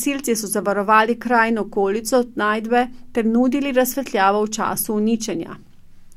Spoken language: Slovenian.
gasilci so zavarovali kraj in okolico najdbe ter nudili razsvetljavo v času uničenja.